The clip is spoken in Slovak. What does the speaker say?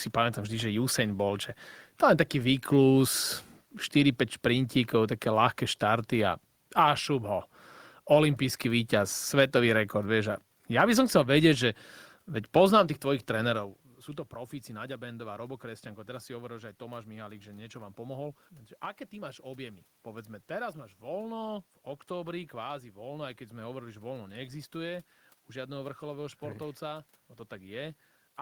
si pamätám vždy, že Usain bol, že to len taký výklus, 4-5 šprintíkov, také ľahké štarty a, a šup ho. Olympijský víťaz, svetový rekord, vieš. A ja by som chcel vedieť, že Veď poznám tých tvojich trénerov, sú to profíci, Nadia Bendová, Robo Kresťanko, teraz si hovoril, že aj Tomáš Mihalik, že niečo vám pomohol. Že aké ty máš objemy? Povedzme, teraz máš voľno, v októbri kvázi voľno, aj keď sme hovorili, že voľno neexistuje u žiadneho vrcholového športovca, no to tak je.